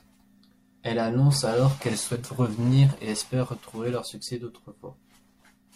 Elles annoncent alors qu'elles souhaitent revenir et espèrent retrouver leur succès d'autrefois.